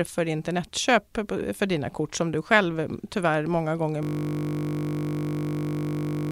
för internetköp för dina kort som du själv tyvärr många gånger